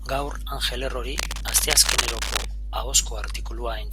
Gaur Angel Errori asteazkeneroko ahozko artikulua